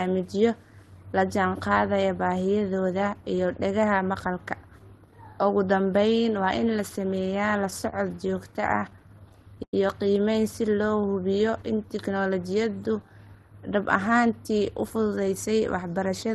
barnaamijyo la jaanqaadaya baahiyahooda iyo dhagaha maqalka. Ugu dambayn, waa in la sameeyaa la socod joogto ah iyo qiimeyn si loo hubiyo in tignoolajiyadu dhab ahaantii u fududeysay waxbarashada